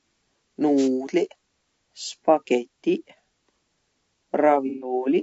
nuudliq, spagetiq, raviooliq.